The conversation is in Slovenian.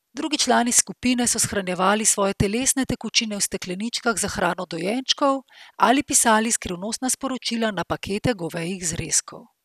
Drugi člani skupine so shranjevali svoje telesne tekočine v stekleničkah za hrano dojenčkov ali pisali skrivnostna sporočila na pakete govejih zrezkov.